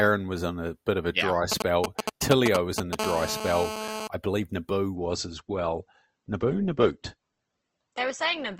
was in a bit of a yeah. dry spell. Tilio was in a dry spell. I believe Naboo was as well. Naboo, Nabbout. They were saying